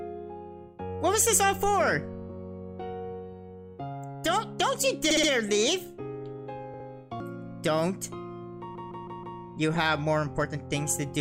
What was this all for? Don't, don't you dare leave! don't? You have more important things to do